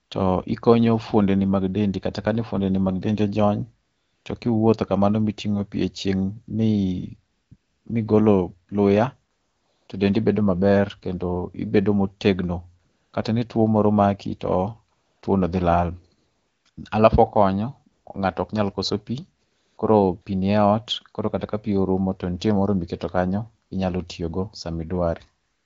to ikonyo fuondeni mag dendi, kata kane fuondeni mag dendi ojony, to kiwuotho kamano miting'o pi e chieng' mi migolo luya to dendi bedo maber kendo ibedo motegno. Kata nituo moro maki to tuono dhi lal. alafu okonyo, ng'ato ok nyal koso pi. Koro pi nie ot, koro kata ka pi orumo to nitie moro miketo kanyo, inyalo tiyogo sama idware.